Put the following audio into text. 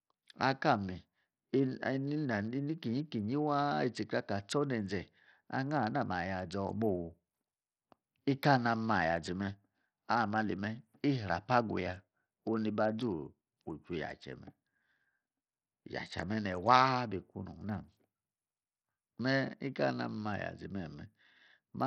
akali ami inina ni kinyi kinyi, waa itchikere a kaa tchor nenze, ahin a hani nami aya zoor me ooh, ikah alei ni amim ayazi me amah ali me irapa guya. Oni ba zoo uchu yache me yache ame neyi waa bi ku nong na me. Mee ni ka alei ni a mim ayazi me ni me. Maa